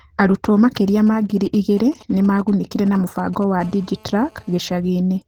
Arutwo makĩria ma ngiri igĩrĩ nĩ maagunĩkire nĩ mũbango wa Digi Truck gĩcagi-inĩ.